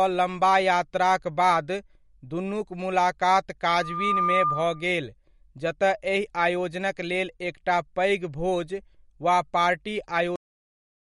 लम्बा यात्राक बाद दुनुक मुलाकात काजविन मे भऽ गेल जतय एहि आयोजनक लेल एकटा पैघ भोज वा पार्टी आयोजित